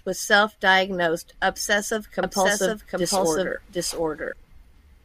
with self-diagnosed obsessive-compulsive disorder.